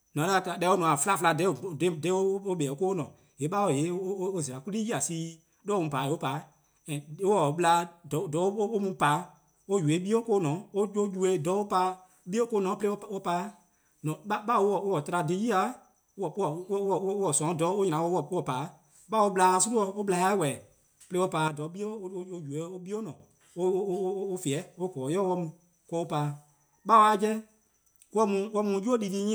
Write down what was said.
:Mor :on 'da deh or no-a fla fla :yee' :dha or kpa 'do or :ne, :yee' 'babor :yee' or zela: 'kwla+ 'tior see, :dha or mu-a :pa-dih :yee' or pa. And mor or :taa ple :dha or mu-a :pa-dih or yubo-eh 'bie' :ne 'o, :dha or pa-dih or yubo-eh 'bie' :ne 'o eh-: :korn dhih or pa-dih 'o 'babor-a tba dhih 'i-dih :dha or :sorn or :nyna-a' dih or pa-dih 'o. 'Babor-a ple :gwie' bo 'babor-a 'ple :wehbeh: 'de or pa-dih :dha or yubo-eh 'bie' :ne-a' or febeh' :korn eh 'ye-a ybei' mu dih 'do or pa-dih. 'Nabor-a 'jeh or mu 'yu dii-deh+